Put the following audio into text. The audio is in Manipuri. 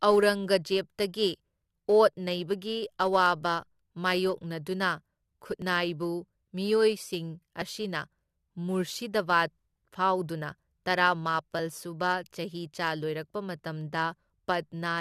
ꯑꯧꯔꯪꯒꯖꯦꯕꯇꯒꯤ ꯑꯣꯠ ꯅꯩꯕꯒꯤ ꯑꯋꯥꯕ ꯃꯥꯢꯌꯣꯛꯅꯗꯨꯅ, ꯈꯨꯠꯅꯥꯏꯕ ꯃꯤꯑꯣꯏꯁꯤꯡ ꯑꯁꯤꯅ ꯃꯨꯔꯁꯤꯗꯥꯕꯥꯗ ꯐꯥꯎꯗꯨꯅ, ꯇꯔꯥꯅꯤꯄꯥꯜ ꯁꯨꯕ ꯆꯍꯤꯆꯥ ꯂꯣꯏꯔꯛꯄ ꯃꯇꯝꯗ ꯄꯠꯅꯥꯗ